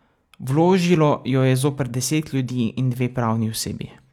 Vložilo jo je zoper deset ljudi in dve pravni osebi.